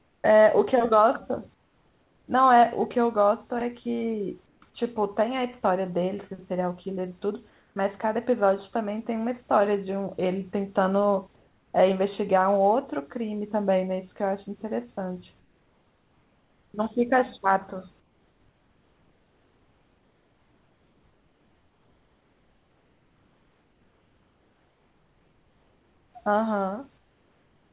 É, o que eu gosto, não é, o que eu gosto é que, tipo, tem a história dele, se serial killer e tudo, mas cada episódio também tem uma história de um, ele tentando, é, investigar um outro crime também, né? Isso que eu acho interessante. Não fica chato. Aham.